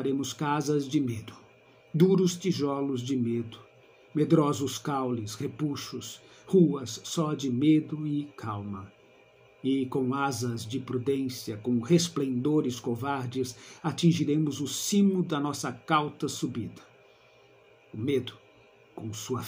Faremos casas de medo, duros tijolos de medo, medrosos caules, repuxos, ruas só de medo e calma e com asas de prudência, com resplendores covardes, atingiremos o cimo da nossa cauta subida. O medo, com sua